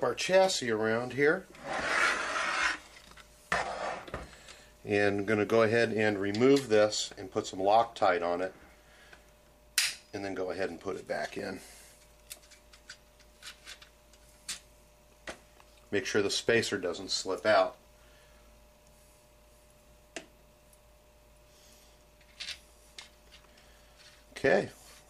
our chassis around here and I'm going to go ahead and remove this and put some Loctite on it and then go ahead and put it back in. Make sure the spacer doesn't slip out. Okay,